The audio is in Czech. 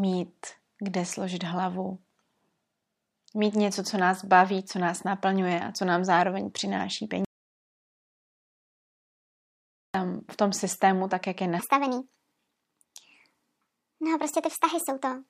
mít kde složit hlavu. Mít něco, co nás baví, co nás naplňuje a co nám zároveň přináší penízky, tom, v tom systému tak, jak je nastavený. No a prostě ty vztahy jsou to,